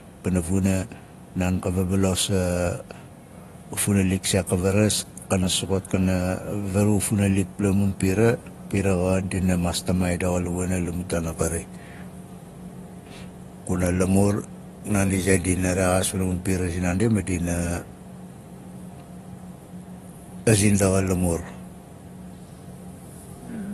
pana vuna naan ka vabalos a funalik saaik ka varas kana soxot kana varu funalilk pala mun pira. A pira dina maas tamaai daxa xa wana la mun taan a kari kuna lamur naandi zaait dina dina rexaas pana mun pira zinaandi ma dina zindaxa lamur.